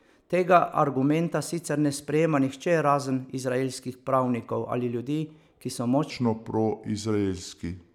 Tega argumenta sicer ne sprejema nihče razen izraelskih pravnikov ali ljudi, ki so močno proizraelski.